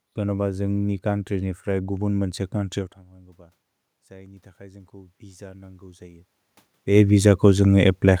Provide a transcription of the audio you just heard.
गन ब इन्ग नि चोउन्त्र्य् नि फ्रए गुबुन्मेन्त्स चोउन्त्र्यो थन्ग्इन् गु ब, सए नित क्सय् इन्ग कुअ विज नन्ग्उ जये। पे विज कुअ इन्ग